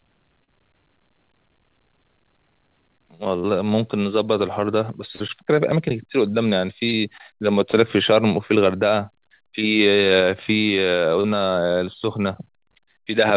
والله ممكن نظبط الحوار ده بس مش فكرة في اماكن كتير قدامنا يعني في زي ما قلت لك في شرم وفي الغردقه في في قلنا السخنه في دهب